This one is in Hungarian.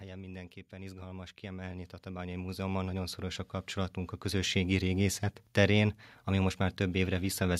helyen mindenképpen izgalmas kiemelni a Tatabányai Múzeumban nagyon szoros a kapcsolatunk a közösségi régészet terén, ami most már több évre